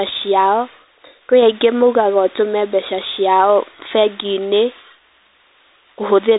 ciao. Kwĩ angĩ maugaga ũtũme mbeca ciao bengi-inĩ, kũhũthĩra